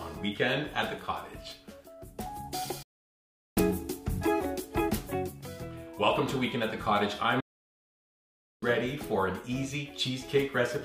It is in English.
on Weekend at the Cottage. Welcome to Weekend at the Cottage. I'm ready for an easy cheesecake recipe?